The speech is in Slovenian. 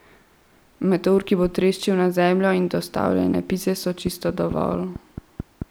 Meteor, ki bo treščil na Zemljo, in dostavljene pice so čisto dovolj.